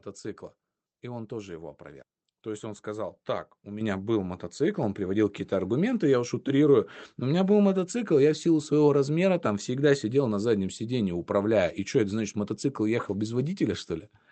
мотоцикла, и он тоже его опроверг. То есть он сказал, так, у меня был мотоцикл, он приводил какие-то аргументы, я уж утрирую, но у меня был мотоцикл, я в силу своего размера там всегда сидел на заднем сидении, управляя. И что это значит, мотоцикл ехал без водителя, что ли?